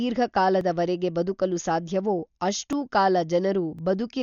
ದೀರ್ಘಕಾಲದವರೆಗೆ ಬದುಕಲು ಸಾಧ್ಯವೋ ಅಷ್ಟೂ ಕಾಲ ಜನರು